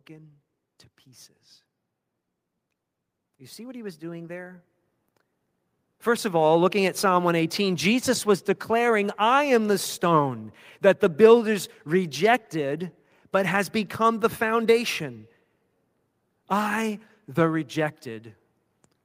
to pieces. You see what he was doing there? First of all, looking at Psalm 118, Jesus was declaring, I am the stone that the builders rejected, but has become the foundation. I, the rejected,